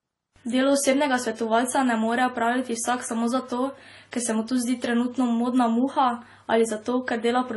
Delo osebnega svetovalca ne more opravljati vsak samo zato, ker se mu to zdi trenutno modna muha, ali zato, ker dela v